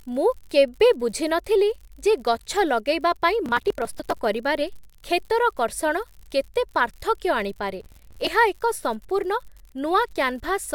ମୁଁ କେବେ ବୁଝିନଥିଲି ଯେ ଗଛ ଲଗେଇବା ପାଇଁ ମାଟି ପ୍ରସ୍ତୁତ କରିବାରେ କ୍ଷେତର କର୍ଷଣ କେତେ ପାର୍ଥକ୍ୟ ଆଣିପାରେ। ଏହା ଏକ ସମ୍ପୂର୍ଣ୍ଣ ନୂଆ କ୍ୟାନଭାସ